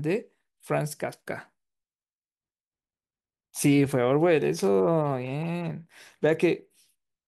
D, Franz Kafka. Sí, fue Orwell, eso, bien. Vea que